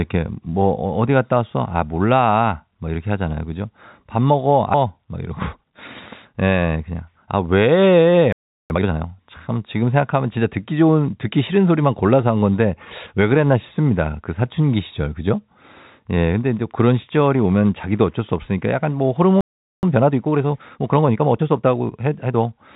이렇게 뭐, 어, 어디 갔다 왔어? 아, 몰라. 막 이렇게 하잖아요. 그죠? 밥 먹어. 아, 싫어. 막 이러고. 예, 그냥. 아, 왜? 막 이러잖아요. 참, 지금 생각하면 진짜 듣기 좋은, 듣기 싫은 소리만 골라서 한 건데, 왜 그랬나 싶습니다. 그 사춘기 시절, 그죠? 예, 근데 이제 그런 시절이 오면 자기도 어쩔 수 없으니까 약간 뭐 호르몬 변화도 있고 그래서 뭐 그런 거니까 뭐 어쩔 수 없다고 해, 도